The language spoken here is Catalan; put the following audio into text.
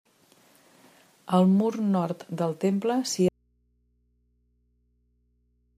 Al mur nord del temple s'hi